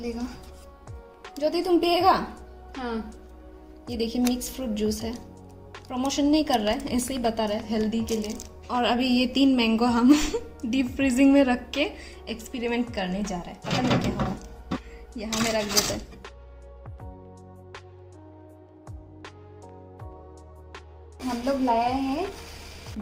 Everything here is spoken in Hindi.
लेगा ज्योति तुम पिएगा हाँ ये देखिए मिक्स फ्रूट जूस है प्रमोशन नहीं कर रहा है ऐसे ही बता रहा है हेल्दी के लिए और अभी ये तीन मैंगो हम डीप फ्रीजिंग में रख के एक्सपेरिमेंट करने जा रहे हैं पता नहीं क्या होगा यहाँ में रख देते हैं हम लोग लाए हैं